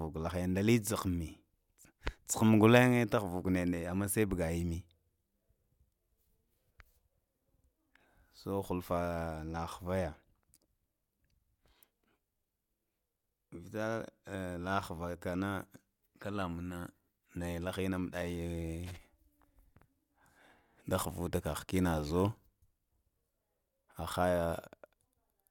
ghvuko laya yana da lee ghunŋmi ghunŋ gotaŋ tughvaku neɗtnneɗe amma sai avalah immi su hufta la ghva ya vitalaghua kana ka lamunŋ na nayalaha ya maɗin ne da ghvata kagha kene zo, ha ha